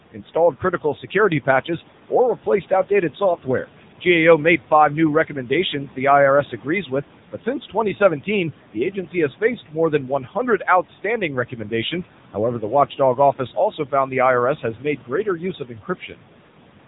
installed critical security patches, or replaced outdated software. GAO made five new recommendations the IRS agrees with, but since 2017, the agency has faced more than 100 outstanding recommendations. However, the watchdog office also found the IRS has made greater use of encryption.